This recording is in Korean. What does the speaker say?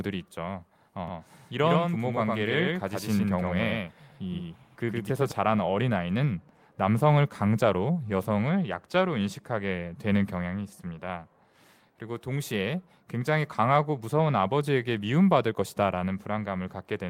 있죠. 어, 이런 부모 관계를 가지신 경우에 이 그 밑에서 자란 어린 아이는 남성을 강자로 여성을 약자로 인식하게 되는 경향이 있습니다. 그리고 동시에 굉장히 강하고 무서운 아버지에게 미움받을 것이다라는 불안감을 갖게